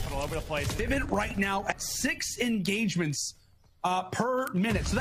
all over the place. Divot right now at six engagements uh, per minute. So